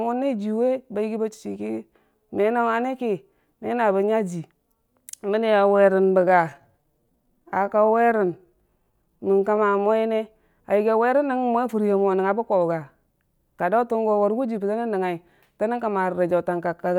ne jiyu we ba yigi ba chii chuki me na wane ki mena bən nya jii mənni a a werənbəga, ka werən n'kəmma mo yənne, a yigi a werənnəng fʊr yamu a nəngnga bʊ kwau ga, ka dautənwe go warigu jii bənən nəngnga tənnən kəmma rə jautang ka kanggən